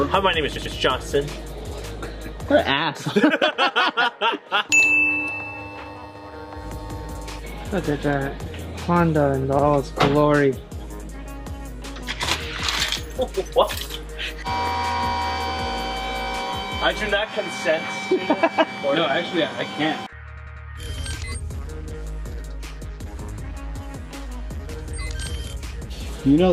hi, my name is Johnson. What an ass. Look at that. Panda in all its glory. what? I do not consent. no, actually, I can't. You know